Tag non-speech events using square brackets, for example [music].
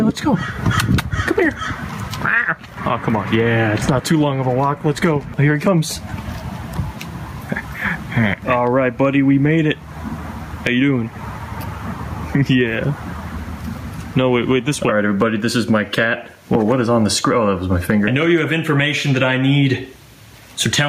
let's go. Come here. Ah. Oh, come on. Yeah, it's not too long of a walk. Let's go. Oh, here he comes. [laughs] All right, buddy, we made it. How you doing? [laughs] yeah. No, wait, wait, this way. All right, everybody, this is my cat. Whoa, what is on the screen? Oh, that was my finger. I know you have information that I need, so tell